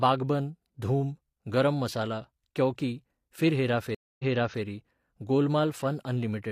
Baghban, Dhoom, Garam Masala, Kyon Ki, Phir Hera Pheri, Golmaal Fun unlimited